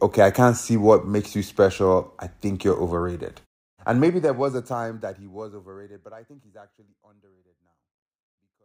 okay, I can't see what makes you special. I think you're overrated. And maybe there was a time that he was overrated, but I think he's actually underrated now because